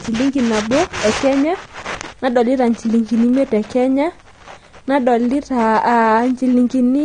enchilingi nabo e kenya nadolita nchilingini imiet e kenya, nadolita aah aa nchilingini